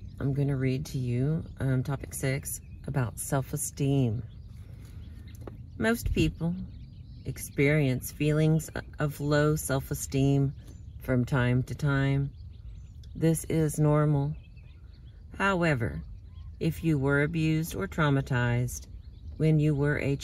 I'm going to read to you um, topic six about self-esteem. Most people experience feelings of low self-esteem from time to time. This is normal. However, if you were abused or traumatized when you were a